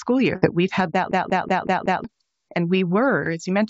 school year that we've had that And we were, as you mentioned,